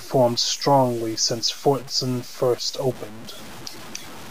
performed strongly since Fordson first opened.